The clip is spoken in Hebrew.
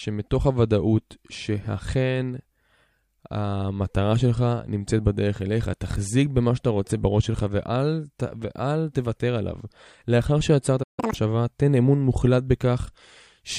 שמתוך הוודאות שאכן המטרה שלך נמצאת בדרך אליך, תחזיק במה שאתה רוצה בראש שלך ואל, ת, ואל תוותר עליו. לאחר שעצרת את המחשבה, תן אמון מוחלט בכך